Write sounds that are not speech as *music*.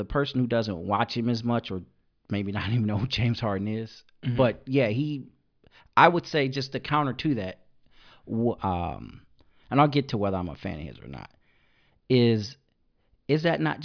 person who doesn't watch him as much, or maybe *laughs* not even know who James Harden is, mm-hmm. but yeah, he. I would say just to counter to that, um, and I'll get to whether I'm a fan of his or not. Is is that not